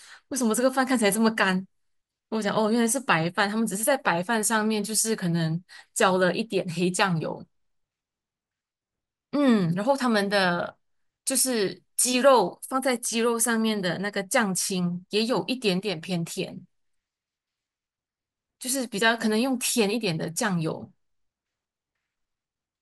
为什么这个饭看起来这么干？我讲哦，原来是白饭，他们只是在白饭上面就是可能浇了一点黑酱油，嗯，然后他们的就是鸡肉放在鸡肉上面的那个酱青也有一点点偏甜，就是比较可能用甜一点的酱油，